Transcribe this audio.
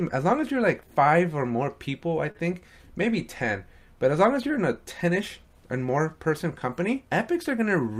as long as you're like five or more people, I think, maybe 10, but as long as you're in a 10-ish and more person company, epics are gonna